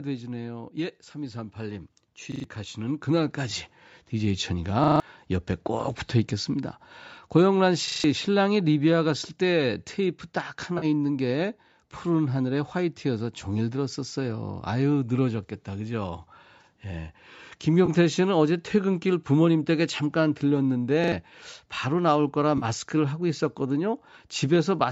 되지네요. 예, 3238님, 취직하시는 그날까지 DJ 천이가 옆에 꼭 붙어 있겠습니다. 고영란 씨 신랑이 리비아 갔을 때 테이프 딱 하나 있는 게 푸른 하늘에 화이트여서 종일 들었었어요. 아유 늘어졌겠다 그죠? 예. 김경태 씨는 어제 퇴근길 부모님 댁에 잠깐 들렸는데 바로 나올 거라 마스크를 하고 있었거든요. 집에서